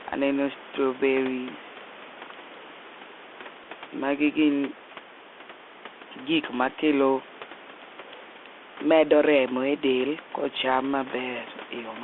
aneno strawberries. Magi gin gik ma kelo medo remo e del kocham maber e yo